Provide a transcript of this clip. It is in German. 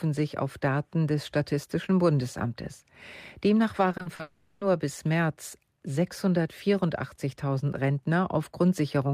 sich auf Daten des Statistischen Bundesamtes. Demnach waren von Januar bis März 684.000 Rentner auf Grundsicherung